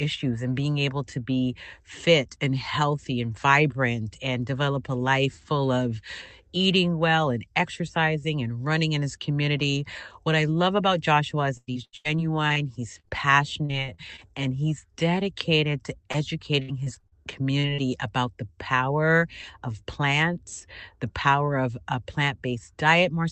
issues and being able to be fit and healthy and vibrant and develop a life full of eating well and exercising and running in his community. What I love about Joshua is that he's genuine, he's passionate, and he's dedicated to educating his community about the power of plants, the power of a plant based diet, more